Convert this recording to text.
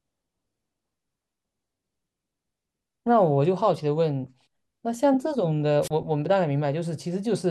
那我就好奇的问，那像这种的，我我们大概明白，就是其实就